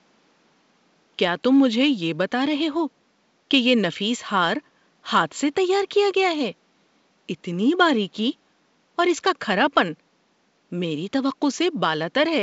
کیا تم مجھے یہ بتا رہے ہو کہ یہ نفیس ہار ہاتھ سے تیار کیا گیا ہے؟ اتنی باریکی اور اس کا کھرا پن میری توقع سے بالاتر ہے!